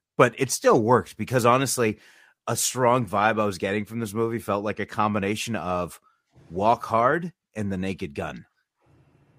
but it still worked because honestly, a strong vibe I was getting from this movie felt like a combination of Walk Hard and The Naked Gun